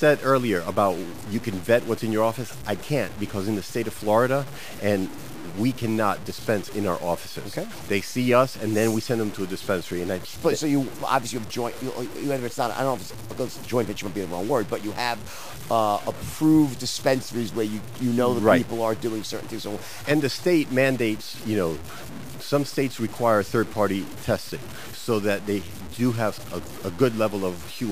said earlier about you can vet what's in your office, I can't because in the state of Florida, and we cannot dispense in our offices. Okay. They see us, and then we send them to a dispensary. And I, but so you obviously have joint. You, you, whether it's not, I don't know if it's, joint venture might be the wrong word, but you have uh, approved dispensaries where you you know that right. people are doing certain things. So, and the state mandates, you know, some states require third party testing so that they do have a, a good level of QA